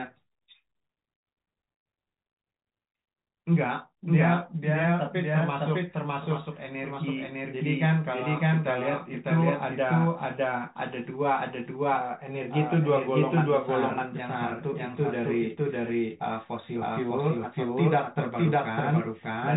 Enggak, dia dia tapi termasuk termasuk energi. Jadi kan kalau kita lihat itu ada ada dua eh, energi itu dua golongan besar. Yang satu itu dari eh, fossil fuel atau tidak terbarukan